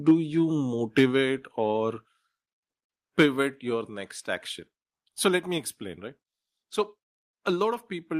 do you motivate or pivot your next action? So, let me explain, right? So, a lot of people